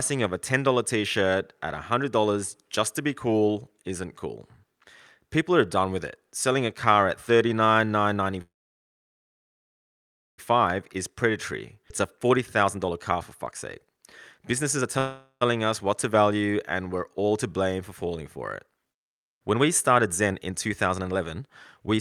of a $10 t shirt at $100 just to be cool isn't cool. People are done with it. Selling a car at $39,995 is predatory. It's a $40,000 car for fuck's sake. Businesses are telling us what to value, and we're all to blame for falling for it. When we started Zen in 2011, we